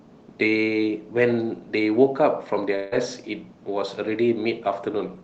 they when they woke up from their rest IT was already midafternoon